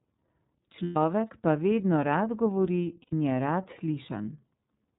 Človek pa vedno rad govori in je rad slišan.